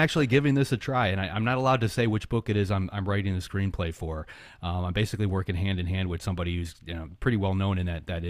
actually giving this a try, and I, am not allowed to say which book it is I'm, I'm writing the screenplay for. Um, I'm basically working hand in hand with somebody who's you know, pretty well known in that, that